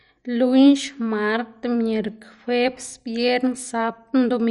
lunx mart mierk juebs biern sabd ndoming